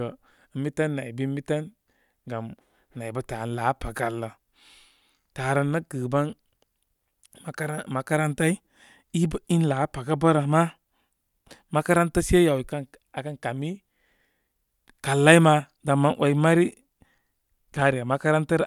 ən bi tan. Nay bi ən bi tangam naybotə an laa aa paga nlə. Taaren nə' gɨbam makar makarantai. i bə' in lāā ra paga bərə ma. Makaranta se yaw i kən akən kami kal ai ma dan mən 'way mari, ka' re makaranta rə